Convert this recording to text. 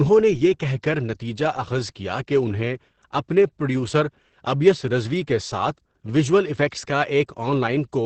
انہوں نے یہ کہہ کر نتیجہ اخذ کیا کہ انہیں اپنے پروڈیوسر ابیس رضوی کے ساتھ ویجول افیکٹس کا ایک آن لائن